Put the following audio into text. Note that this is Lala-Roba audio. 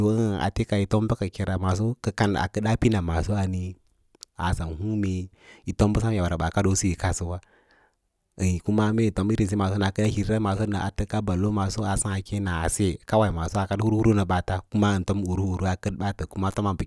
ə̌ə̌ kate ka yi fom bəkakere maaso aa kədaa pins maaso a niĩ ah sən huǐǐ mee yi fom bəsa sem yab a kadoo yi kadsəwa mee fom bəsara maaso nə, aa təka balo aa saã keẽra a se kawai maaso a kad hur hir ma ɓaats kuma-an tom ru uru a kəd ɓaatə toma bə